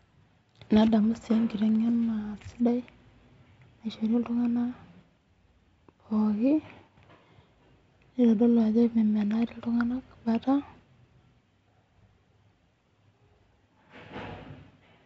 Nadamu sii enkiteng'ena sidai naishori iltung'ana pooki neitodolu ajo memenaari iltung'ana aikata,